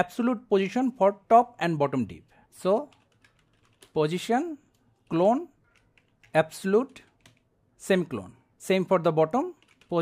absolute position for top and bottom div. So, position, colon, absolute, semicolon. Same for the bottom